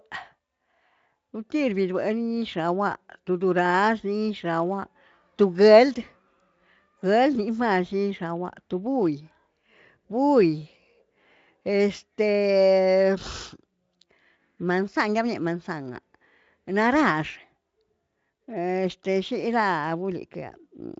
wtirbudueni xawaꞌa, tu doraz ni xawaꞌa. tu gueldꞌg gueldimalli xawaꞌa tu guꞌuy guu'y este mansanñabian mansannaꞌ, narax este sheraguliꞌikeꞌə